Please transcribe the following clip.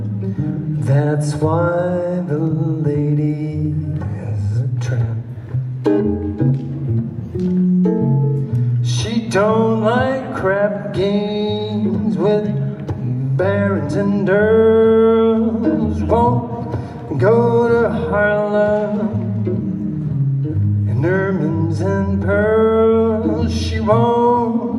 That's why the lady is a tramp. She don't like crap games with barons and earls. Won't go